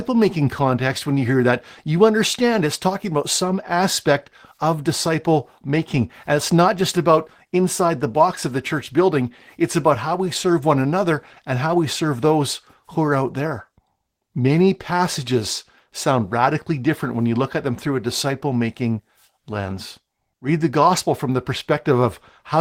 making context, when you hear that, you understand it's talking about some aspect of disciple making. And it's not just about inside the box of the church building, it's about how we serve one another and how we serve those who are out there. Many passages sound radically different when you look at them through a disciple making lens. Read the gospel from the perspective of how